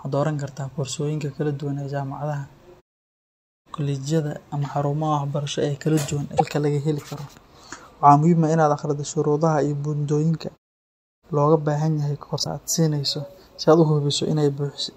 waxaad dooran kartaa koorsooyinka kala duwan ee jaamacadaha, kolleyjada ama xarumaha waxbarasho ee kala duwan dalka laga heli karo. Waxaa muhiim ah in aad akhrido shuruudaha iyo buundooyinka looga baahan yahay koorsada aad xiisaynayso si aad u hubiso